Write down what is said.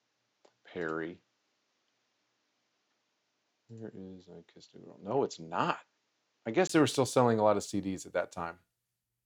Perry. Where is I Kissed a Girl? No, it's not. I guess they were still selling a lot of CDs at that time.